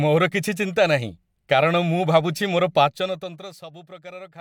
ମୋର କିଛି ଚିନ୍ତା ନାହିଁ, କାରଣ ମୁଁ ଭାବୁଛି ମୋର ପାଚନ ତନ୍ତ୍ର ସବୁ ପ୍ରକାରର